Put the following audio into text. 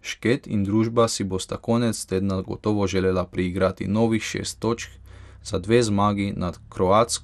Šket in družba si bosta konec tedna gotovo želela priigrati novih šest točk za dve zmagi nad kroatsko